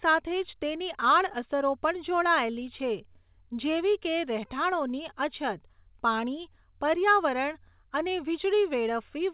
સાથે જ તેની આડઅસરો પણ જોડાયેલી છે જેવી કે રહેઠાણોની અછત, પાણી, પર્યાવરણ, અને વીજળી વેડફવી